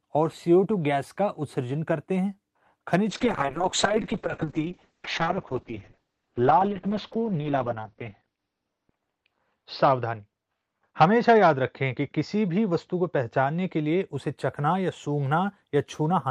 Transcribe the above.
और CO2 gas का उत्सर्जन करते हैं खनिज के हाइड्रोक्साइड की प्रकृति क्षारक होती है लाल लिटमस को नीला बनाते हैं सावधानी हमेशा याद रखें कि किसी भी वस्तु को पहचानने के लिए उसे चखना या सूंघना या छूना